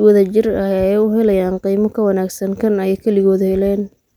wada jir ah ayay u helayaan qiimo ka wanaagsan kan ay kaligood helaan.